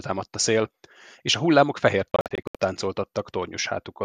föltámadt a szél, és a hullámok fehér tajtékot táncoltattak tornyos hátukon.